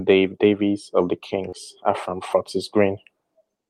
Dave Davies of the Kinks are from Fortis Green.